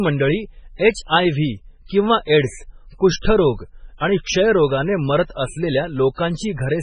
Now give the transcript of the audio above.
मंडळी एच.आय.व्ही. किंवा एड्स, कुष्ठरोग आणि क्षयरोगाने मरत असलेल्या लोकांची घरे